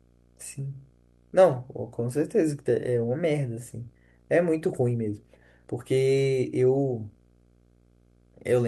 Sim. Não, com certeza que é uma merda, assim. É muito ruim mesmo. Porque eu eu